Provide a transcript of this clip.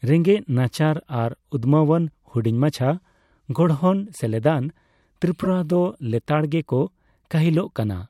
ᱨᱮᱸᱜᱮᱡᱽ ᱱᱟᱪᱟᱨ ᱟᱨ ᱩᱫᱢᱟᱹᱣᱟᱱ ᱦᱩᱰᱤᱧ ᱢᱟᱪᱷᱟ ᱜᱚᱲᱦᱚᱱ ᱥᱮᱞᱮᱫᱟᱱ ᱛᱨᱤᱯᱩᱨᱟ ᱫᱚ ᱞᱮᱛᱟᱲᱜᱮᱠᱚ ᱠᱟᱹᱦᱤᱞᱚᱜ ᱠᱟᱱᱟ ᱾